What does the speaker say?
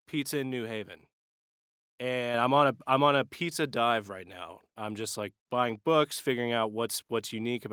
Pizza in New Haven. And I'm on a I'm on a pizza dive right now. I'm just like buying books, figuring out what's what's unique